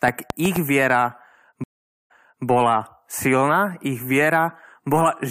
tak ich viera bola silná, ich viera bola